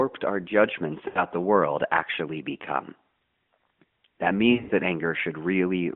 warped our judgments about the world actually become. That means that anger should really,